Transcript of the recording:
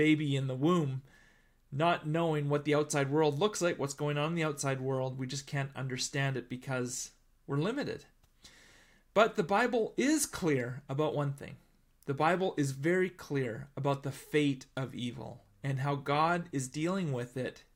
baby in the womb, not knowing what the outside world looks like, what's going on in the outside world, we just can't understand it because we're limited. But the Bible is clear about one thing the Bible is very clear about the fate of evil and how God is dealing with it